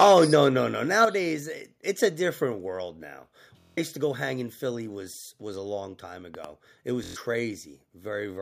oh. no, no, no! Nowadays, it's a different world now. used to go hang in Philly was was a long time ago. It was crazy, very,